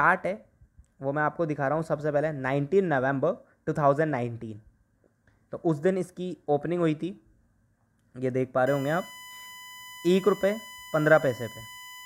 chart है वो मैं आपको दिखा रहा हूँ सबसे पहले नाइनटीन नवम्बर टू तो उस दिन इसकी ओपनिंग हुई थी ये देख पा रहे होंगे आप एक रुपये पंद्रह पैसे पे